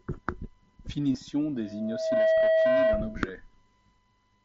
Finition désigne aussi l'aspect fini d'un objet.